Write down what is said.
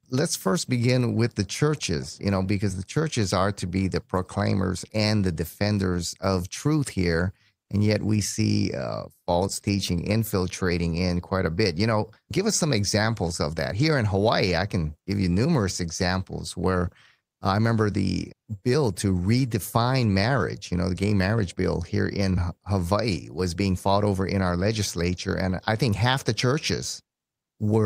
let's first begin with the churches, you know, because the churches are to be the proclaimers and the defenders of truth here. And yet we see uh, false teaching infiltrating in quite a bit. You know, give us some examples of that. Here in Hawaii, I can give you numerous examples where I remember the bill to redefine marriage, you know, the gay marriage bill here in Hawaii was being fought over in our legislature. And I think half the churches were